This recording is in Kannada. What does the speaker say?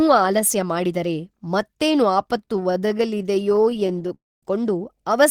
ಆಲಸ್ಯ ಮಾಡಿದರೆ ಮತ್ತೇನು ಆಪತ್ತು ಒದಗಲಿದೆಯೋ ಎಂದುಕೊಂಡು